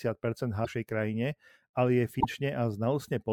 HDP našej krajine, ale je finančne a znalostne